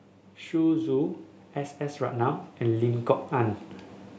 Zhu Xu S S Ratnam and Lim Kok Ann